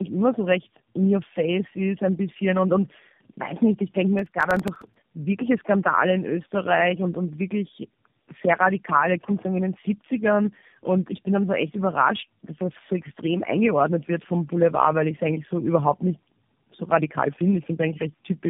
eigentlich immer so recht in your face ist ein bisschen und, und weiß nicht, ich denke mir, es gab einfach wirkliche Skandale in Österreich und, und wirklich sehr radikale Kunst in den 70ern und ich bin dann so echt überrascht, dass das so extrem eingeordnet wird vom Boulevard, weil ich es eigentlich so überhaupt nicht so radikal finde. Ich finde es eigentlich recht typisch